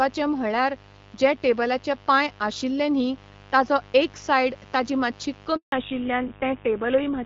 म्हळ्ळ्यार जे टेबलाचे पांय आशिल्ले न्ही ताजो एक सायड ताजी मातशी कमी आशिल्ल्यान तें टेबलूय